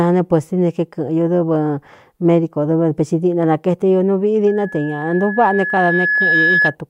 jané pēstɨ nis ké kɨ̄ꞌɨn ñu dɨ́vɨ médico dɨvpresi diꞌna nakaete iunuu viꞌí diꞌná te ñāꞌa ña ntuváꞌa ne kada néé kɨ̄ꞌɨn ñu inka tuku